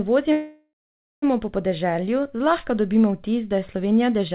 vozimo po podeželju, zlahka dobimo vtis, da je Slovenija